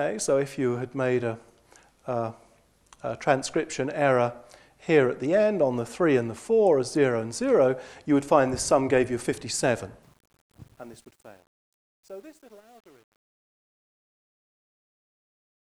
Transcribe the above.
so if you had made a, a, a transcription error here at the end on the 3 and the 4 as 0 and 0, you would find this sum gave you 57, and this would fail. So this little algorithm uh, catches every